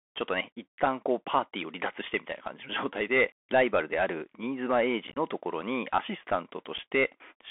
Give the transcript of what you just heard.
ちょっとね、一旦こうパーティーを離脱してみたいな感じの状態で、ライバルである新妻英治のところにアシスタントとして仕